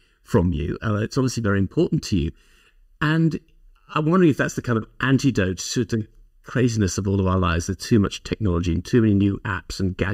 from you. Uh, it's obviously very important to you. And I'm wondering if that's the kind of antidote to the craziness of all of our lives. There's too much technology and too many new apps and